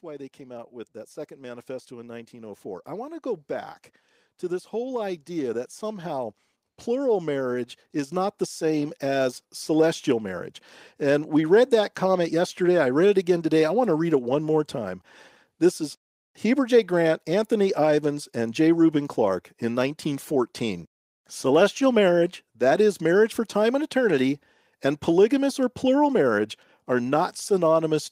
why they came out with that second manifesto in 1904. I want to go back to this whole idea that somehow plural marriage is not the same as celestial marriage. And we read that comment yesterday. I read it again today. I want to read it one more time. This is Heber J. Grant, Anthony Ivins, and J. Reuben Clark in 1914. Celestial marriage, that is, marriage for time and eternity, and polygamous or plural marriage are not synonymous